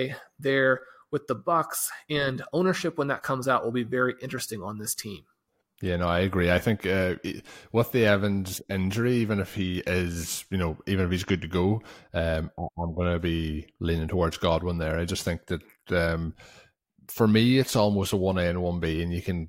there with the Bucs, and ownership when that comes out will be very interesting on this team. Yeah, no, I agree. I think uh, with the Evans injury, even if he is, you know, even if he's good to go, um, I'm going to be leaning towards Godwin there. I just think that um, for me, it's almost a one A and one B, and you can